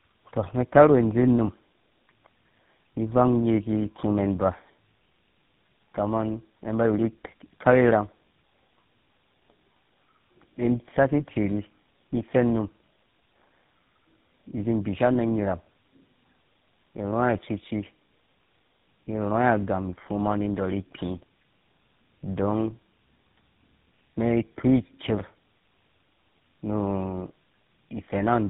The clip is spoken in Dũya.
Utɔ umɛn itarwɛɛ ĩdowe unum, mi ivang ijɛ iki ikumen imba, ukama umɛn itirhi ni ifɛn num izĩ ĩgbisha anang iram, irhɔĩ acici, ni irhɔ̃ĩ agam ipfuma ni ĩdɔrhi ikpiĩ don umɛn ikpo iker nu ifɛna